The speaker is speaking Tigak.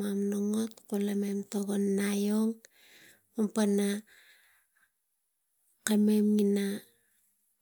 longok kala ga togon nai ong kum pana kamem ina